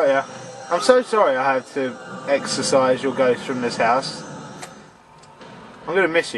Got ya. I'm so sorry I have to exercise your ghost from this house. I'm going to miss